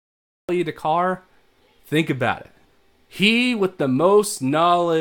you the car? Think about it. He with the most knowledge